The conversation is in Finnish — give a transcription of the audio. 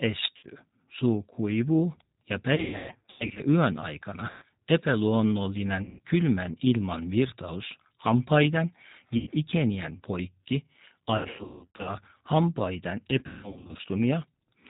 estyy, suu kuivuu ja päivän sekä yön aikana epäluonnollinen kylmän ilman virtaus hampaiden ja ikenien poikki aiheuttaa hampaiden epämuodostumia